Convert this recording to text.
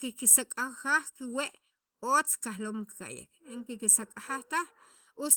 kikisak'aj kiwe' otz kajloom kika'yek en kiksak'jaj taq ust